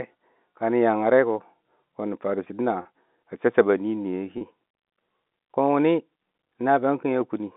kɪ bɪ ya ngarɛ kɔn nɪ fatɔ shidɔ na shashabɛ a nɪn nɪyɛ kɪ, kɔn wʊnɪ, nabiyang kɪngnɛ a kʊnɪ